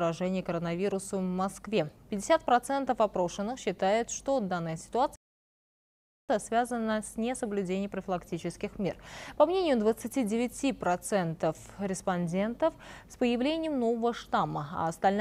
заражений коронавирусом в Москве. 50% опрошенных считают, что данная ситуация связана с несоблюдением профилактических мер. По мнению 29% респондентов, с появлением нового штамма, а остальная